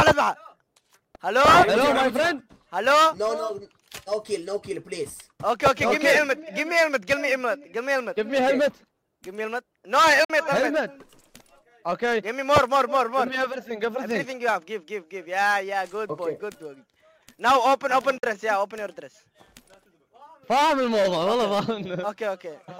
دعنا هلو هلو ماي فريند هلو نو نو نو كيل نو كيل بليز اوكي اوكي جيب مي هيلمت جيب مي هيلمت جيب مي هيلمت جيب مي هيلمت جيب مي هيلمت جيب مي هيلمت نو هيلمت هيلمت Okay. Give me more, more, more, more. Give me everything, everything. Everything you have. Give, give, give. Yeah, yeah. Good okay. boy, good boy. Now open, open dress. Yeah, open your dress. فاهم الموضوع والله Okay, okay,